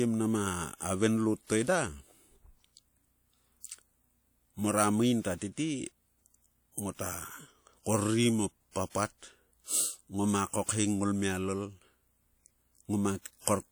mnam a venloot to eda, mor a main ta tete, ngota korrim o papat. ngoma kokheng ngolmialol, ngoma